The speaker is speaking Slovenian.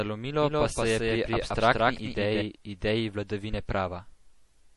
Zalomilo pa se je pri abstraktni ideji, ideji vladavine prava.